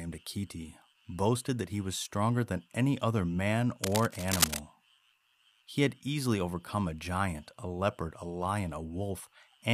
named Akiti boasted that he was stronger than any other man or animal. He had easily overcome a giant, a leopard, a lion, a wolf,